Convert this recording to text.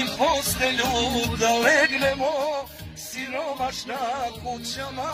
postelju da legnemo, siromašna kuća